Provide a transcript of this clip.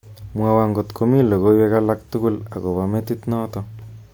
Mwowo ngot komii logoiwek alaktugul akobo metit nato